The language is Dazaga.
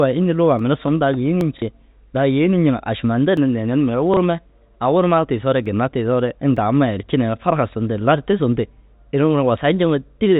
ai înni? Lugaa mire sun daa yêenii ncii daa yêenii ñiŋa ašiman ndin ni neene ru mire ru wurume. Au wurumaa tiisoore ginna tiisoore inta amai ercineere faraha sundi lerti sundi inuu mire wusaa ñeŋo dîlli